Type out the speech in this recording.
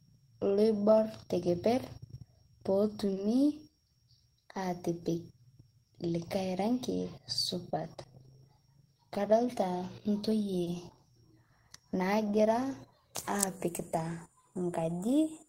looibuar te kepeer poo otumii atipiik likai rangii supaat. Kadolita ntoiye nagira apiiitak nkaaji